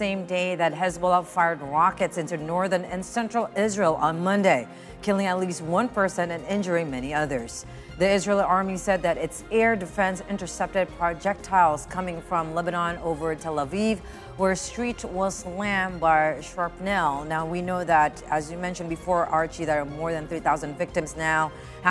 same day that Hezbollah fired rockets into northern and central Israel on Monday, killing at least one person and injuring many others. The Israeli army said that its air defense intercepted projectiles coming from Lebanon over Tel Aviv, where a street was slammed by shrapnel. Now, we know that, as you mentioned before, Archie, there are more than 3,000 victims now